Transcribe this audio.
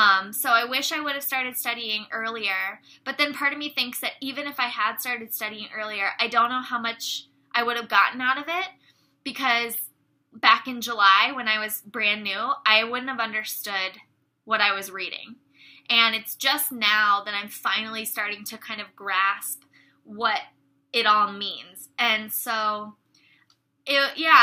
Um, so I wish I would have started studying earlier. But then part of me thinks that even if I had started studying earlier, I don't know how much I would have gotten out of it because back in July when I was brand new, I wouldn't have understood what I was reading. And it's just now that I'm finally starting to kind of grasp what it all means. And so, it, yeah,